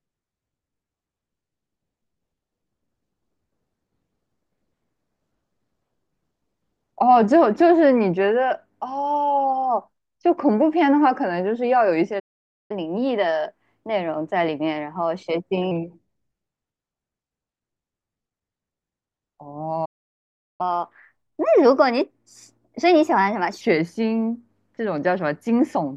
哦，就就是你觉得哦，就恐怖片的话，可能就是要有一些灵异的内容在里面，然后血腥。哦，那如果你，所以你喜欢什么血腥这种叫什么惊悚